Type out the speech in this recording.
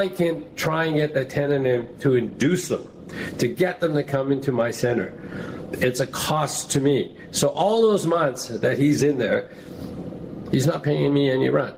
I can try and get the tenant in to induce them, to get them to come into my center. It's a cost to me. So all those months that he's in there, he's not paying me any rent.